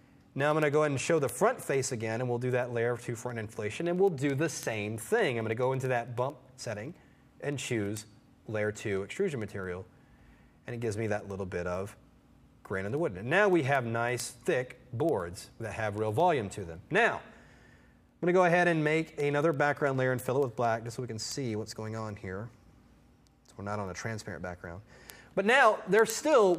Now I'm gonna go ahead and show the front face again, and we'll do that layer two front inflation, and we'll do the same thing. I'm gonna go into that bump setting and choose layer two extrusion material, and it gives me that little bit of grain in the wood. now we have nice thick boards that have real volume to them. Now, I'm gonna go ahead and make another background layer and fill it with black just so we can see what's going on here. So we're not on a transparent background. But now there's still